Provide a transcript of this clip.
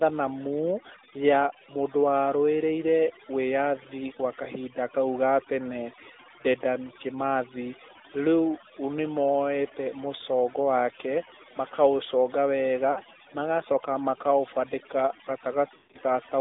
thanamu ya mũndũ warũĩrĩire wĩyathi gwa kahinda kau ga tene Dedan Kimathi. Rĩu nĩ moyete mũcongo wake, makaũconga wega, magacoka makaũbandĩka gatagatĩ ga